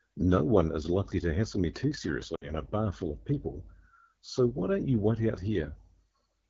Noone is likely to hassle me too seriously a bar full of people, so why don't you wait out here?